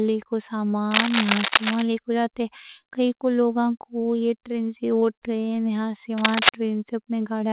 لے کو۔ سامان یہاں سے وہاں لے کو جاتے، کائیں کوں لوگاں کو یہ ٹرین سے وہ ٹرین، یہاں سے وہاں ٹرین سے اپنے گاڑیاں